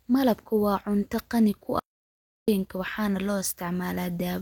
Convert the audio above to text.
Malabku waa cunto qani ku nafaqooyinka waxaana loo isticmaalaa dawo